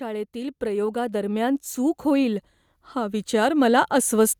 प्रयोगादरम्यान चूक होईल हा विचार मला अस्वस्थ